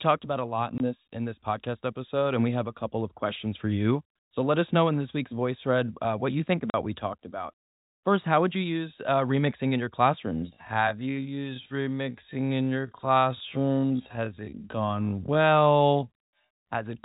talked about a lot in this in this podcast episode, and we have a couple of questions for you. So let us know in this week's voice thread uh, what you think about we talked about. First, how would you use uh, remixing in your classrooms? Have you used remixing in your classrooms? Has it gone well? Has it